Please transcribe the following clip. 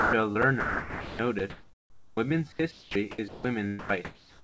Gerda Lerner has noted, 'Women's History is Women's Right.